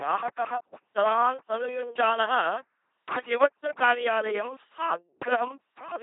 ग्राहकः उत्तरान् अनुयुञ्जानः अधिवक्तृकार्यालयं साग्रहं